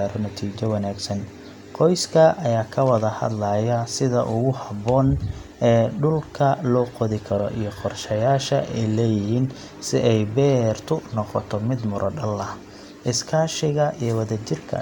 gaaro natiijo wanaagsan. Qoyska ayaa ka wada hadlaya sida ugu habboon ee dhulka loo qodi karo iyo qorsheyaasha ay leeyihiin si ay beertu u noqoto mid miro dhal ah. Iskaashiga iyo wada jirka